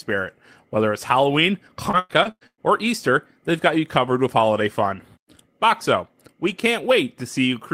spirit. Whether it's Halloween, Hanukkah, or Easter, they've got you covered with holiday fun. Boxo, we can't wait to see you